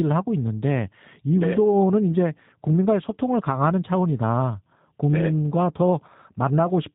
하고 있는데 이 네. 의도는 이제 국민과의 소통을 강화하는 차원이다. 국민과 네. 더 만나고